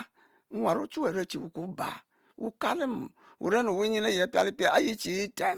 nwan ochuwue arue che we koba, we koba mom wuren owe ayi apiale pie aye che e’tem,